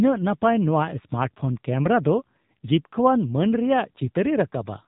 ᱛᱤᱱᱟᱹᱜ ᱱᱟᱯᱟᱭ ! ᱱᱚᱶᱟ ᱥᱢᱟᱨᱴᱯᱷᱳᱱ ᱠᱮᱹᱢᱮᱨᱟ ᱫᱚ ᱡᱤᱵᱠᱟᱹᱣᱟᱱ ᱢᱟᱹᱱ ᱨᱮᱭᱟᱜ ᱪᱤᱛᱟᱹᱨᱮ ᱨᱟᱠᱟᱵᱟ ᱾